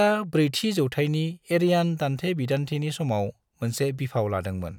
ब्रैथि जौथायनि एरियान दान्थे-बिदान्थेनि समाव मोनसे बिफाव लादोंमोन।